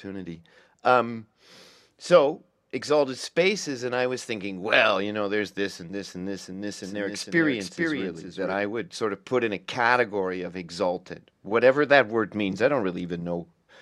opportunity. Um, so exalted spaces, and I was thinking, well, you know, there's this and this and this and this and their experiences really that I would sort of put in a category of exalted, whatever that word means. I don't really even know